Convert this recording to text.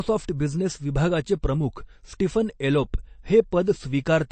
Microsoft business विभागाचे प्रमुख Stephen Elop हे पद स्वीकारतील.